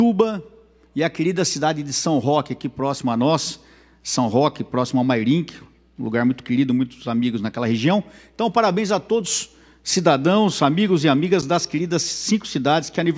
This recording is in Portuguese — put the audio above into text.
e a querida cidade de São Roque, aqui próximo a nós, são Roque, próximo a Mairink, um lugar muito querido, muitos amigos naquela região. Então, parabéns a todos, cidadãos, amigos e amigas das queridas cinco cidades que